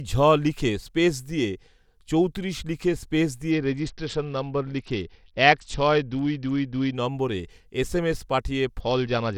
লিখে স্পেস দিয়ে চৌতিরিশ লিখে স্পেস দিয়ে রেজিস্ট্রেশন নম্বর লিখে এক ছয় দুই দুই দুই নম্বরে এসএমএস পাঠিয়ে ফল জানা